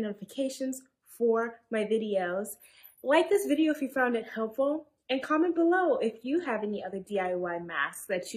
notifications for my videos. Like this video if you found it helpful. And comment below if you have any other DIY masks that you